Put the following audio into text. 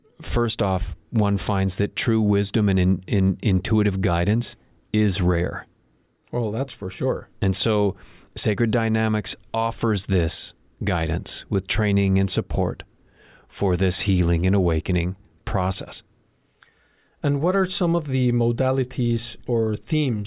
first off, one finds that true wisdom and in, in intuitive guidance is rare. Well, oh, that's for sure. And so, Sacred Dynamics offers this guidance with training and support for this healing and awakening process. And what are some of the modalities or themes